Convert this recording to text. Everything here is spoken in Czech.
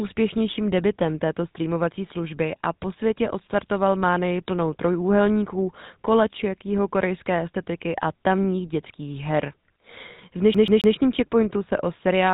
nejúspěšnějším debitem této streamovací služby a po světě odstartoval mány plnou trojúhelníků, kolaček, jeho korejské estetiky a tamních dětských her. V dnešním checkpointu se o seriálu,